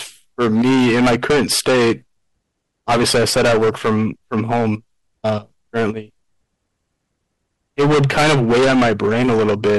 for me in my current state, obviously I said I work from from home uh currently. It would kind of weigh on my brain a little bit